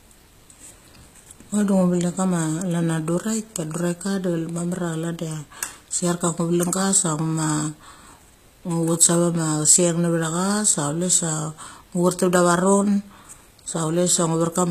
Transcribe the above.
Ngo de ngu velek kama chlah cha duran da duraka de mamor cha chlan cha ser ka ngu velenga sa ugu mo ngo chut sa va ma cheseng ne vecha sa chule sa ngu cherteps daveron sa chule sa ngu ver kama